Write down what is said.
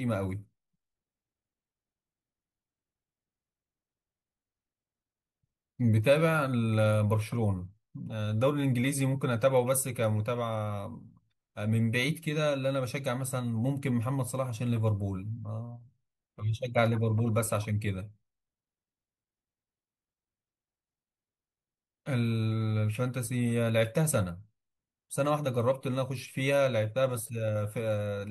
قيمه قوي بتابع ال- برشلونه الدوري الانجليزي ممكن اتابعه بس كمتابعه من بعيد كده اللي انا بشجع مثلا ممكن محمد صلاح عشان ليفربول آه، بشجع ليفربول بس عشان كده ال- الفانتسي لعبتها سنه سنة واحدة جربت إن أنا أخش فيها لعبتها بس آه، في آه،